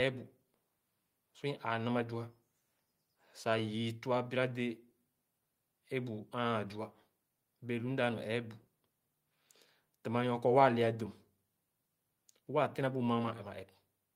ẽẽbu sor i ãã namã zua ã yii tua biradẽẽ é bu ããn zua bẽẽ lu mda nu ẽẽbu tema nɔr kɔ wãã le ã dum, waa tenabu mãã mãã emã-ep